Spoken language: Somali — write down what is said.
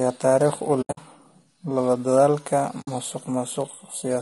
ayaa taariikh u leh la dagaalanka musuqmaasuqa